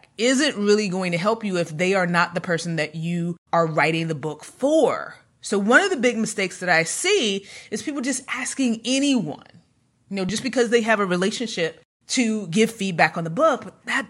isn't really going to help you if they are not the person that you are writing the book for. So, one of the big mistakes that I see is people just asking anyone, you know, just because they have a relationship to give feedback on the book, but that